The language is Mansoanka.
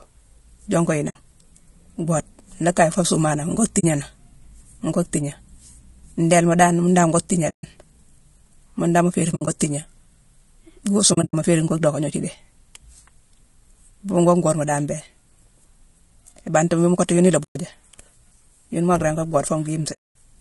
jongu yi nangh, mu boode. Nlaa kaye foo suumané ngo tiigné nangh. Ngo tiigné. Ndélema dan, mune dan ngo tiigné Mune dan mu féérimi, ngo tiigné. Guusuma dan mu féérine ngo docké gnoju idée. Buughone nkurma dan mbéé. Ibantima, mu kottu yune ila boojé. Yune moo ringi boode foo ngwii nséégh.